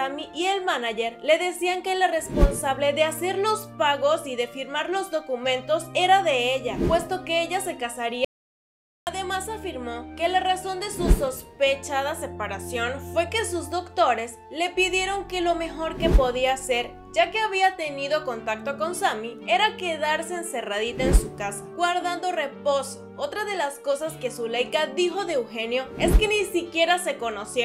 Sammy y el manager le decían que la responsable de hacer los pagos y de firmar los documentos era de ella, puesto que ella se casaría Además afirmó que la razón de su sospechada separación fue que sus doctores le pidieron que lo mejor que podía hacer ya que había tenido contacto con Sammy, era quedarse encerradita en su casa, guardando reposo. Otra de las cosas que Zuleika dijo de Eugenio es que ni siquiera se conocieron